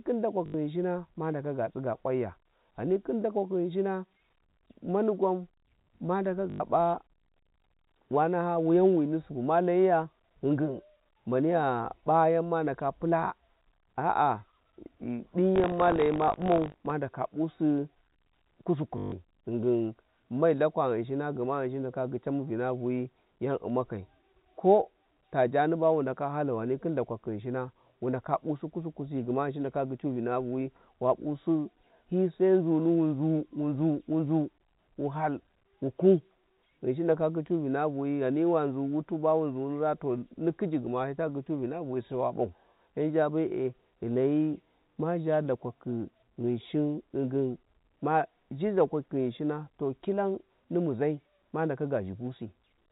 khm lhakwalkni ghimshina ma ndala tsiga kwanya ghani Khin chakwakh ghini khing mani gwan ma ndaka p`a wa naha wuyanwini subu ma layiya ghingın ya p`a yan ma ndaka pula a a ghi din yan ma layi ma uimau ma ndala p'usi kusi kusi ghingin mai Lhskwa ghinshing gma ghinshin ndaka gyicamu vincuuwi wan u`makai ko ta jaani ba wou nasks. Halau qhani khin chakwakhi ghinshing wu niletea p'usi kusi kusi gma ghinshin náska gyi cu vinquuwi wa plusz hi sai nzunu, wu nzu wu nzu wu hal wu leu ghinshin ndaka gyicu vinguuwi ghani wa nzu wuti, ba wu nzu ni raa hi teniji gma sai ta gyicy vinavuwin wa pan yan ana be`e ghi yan gha lhakuwakhi ghinshin ghingin ma ghi lhatarakni ghinshima to kilan ni muzai ma ndaka ga zhibusi